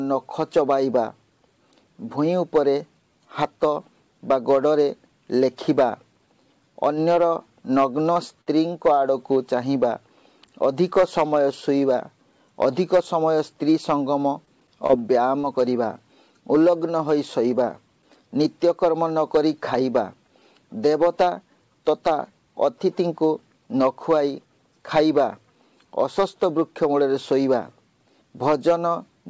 ନଖ ଚବାଇବା ଭୂଇଁ ଉପରେ ହାତ ବା ଗୋଡ଼ରେ ଲେଖିବା ଅନ୍ୟର ନଗ୍ନ ସ୍ତ୍ରୀଙ୍କ ଆଡ଼କୁ ଚାହିଁବା ଅଧିକ ସମୟ ଶୋଇବା ଅଧିକ ସମୟ ସ୍ତ୍ରୀ ସଙ୍ଗମ ଓ ବ୍ୟାୟାମ କରିବା ଉଲଗ୍ନ ହୋଇ ଶୋଇବା ନିତ୍ୟକର୍ମ ନ କରି ଖାଇବା ଦେବତା ତଥା ଅତିଥିଙ୍କୁ ନ ଖୁଆଇ ଖାଇବା ଅସୁସ୍ଥ ବୃକ୍ଷ ମୂଳରେ ଶୋଇବା ଭଜନ